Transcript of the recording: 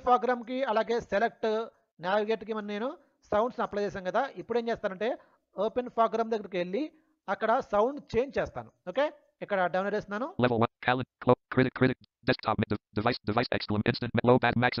programme కి అలాగే select navigate కి మనం నేను సౌండ్స్ అప్లై చేశాను కదా ఇప్పుడు ఏం చేస్తానంటే ఓపెన్ ప్రోగ్రామ్ దగ్గరికి వెళ్ళి అక్కడ సౌండ్ చేంజ్ చేస్తాను ఓకే ఇక్కడ డౌన్ చేస్తున్నాను level 1 calendar close critic critic desktop device device excellent instant low back max